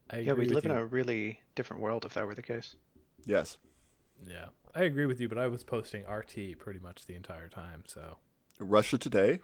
I yeah, we live you. in a really different world if that were the case. Yes. Yeah, I agree with you, but I was posting RT pretty much the entire time. So Russia Today,